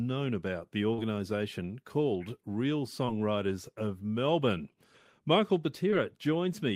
known about the organisation called Real Songwriters of Melbourne. Michael Butera joins me.